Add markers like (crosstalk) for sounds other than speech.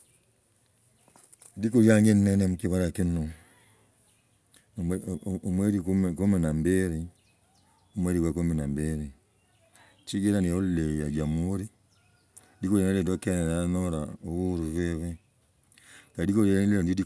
(hesitation) lidiku lianga linene mukibala kino ni mwe- mwe- mweli kumi na mbili mweli wa kumi na mbili chikira ni goli lwa jamuhuri lidiku liena hilyo ndakandalaa ndola wa lubebe kali lidiku liena hilyo lidiku